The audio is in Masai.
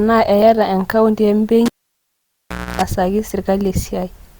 tenaa eyata akaunt e mbenki aasaki sirkali esiai